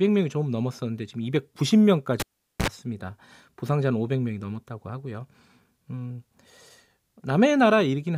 200명이 조금 넘었었는데 지금 290명까지 늘어났습니다. 부상자는 500명이 넘었다고 하고요. 음, 남의 나라 일이긴